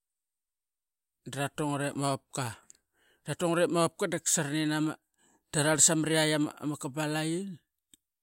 dratu ngat ip mopka dakasa ranin tararl samariat ama kabalayi